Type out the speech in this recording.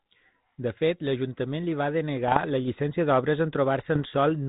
De fet, l'Ajuntament li va denegar la llicència d'obres en trobar-se en sòl